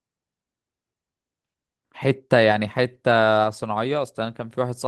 حتة يعني حتة صناعية اصلا انا كان في واحد صاحبي